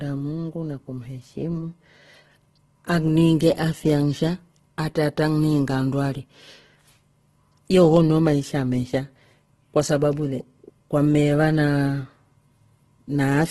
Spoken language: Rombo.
muungu na kuheshimu akuniinge afya nsha atra atakuniinga ndwari nyooho ndo maisha mesha kwa sababu le kwammeva naa